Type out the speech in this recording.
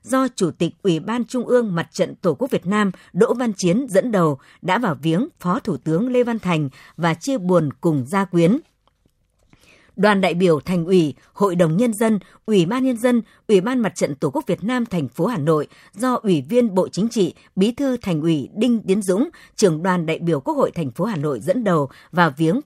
do Chủ tịch Ủy ban Trung ương Mặt trận Tổ quốc Việt Nam Đỗ Văn Chiến dẫn đầu đã vào viếng Phó Thủ tướng Lê Văn Thành và chia buồn cùng gia quyến đoàn đại biểu Thành ủy, Hội đồng nhân dân, Ủy ban nhân dân, Ủy ban Mặt trận Tổ quốc Việt Nam thành phố Hà Nội do Ủy viên Bộ Chính trị, Bí thư Thành ủy Đinh Tiến Dũng, trưởng đoàn đại biểu Quốc hội thành phố Hà Nội dẫn đầu và viếng